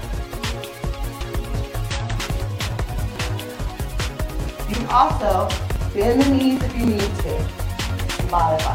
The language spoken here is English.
You can also bend the knees if you need to. Modify.